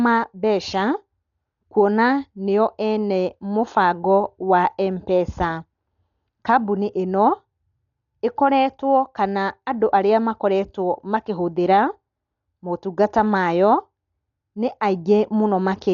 mbeca kuona nĩo ene mũbango wa M-pesa. Kambuni ĩno ĩkoretwo kana andũ arĩa makoretwo makĩhũthĩra motungata mayo nĩ aingĩ mũno makĩria.